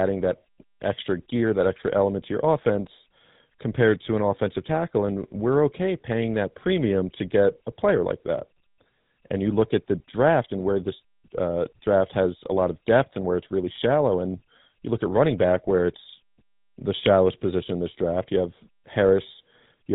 adding that extra gear, that extra element to your offense compared to an offensive tackle. And we're okay paying that premium to get a player like that. And you look at the draft and where this uh, draft has a lot of depth and where it's really shallow. And you look at running back where it's the shallowest position in this draft. You have Harris, you